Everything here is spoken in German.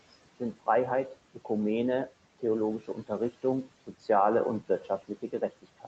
sind Freiheit, Ökumene, theologische Unterrichtung, soziale und wirtschaftliche Gerechtigkeit.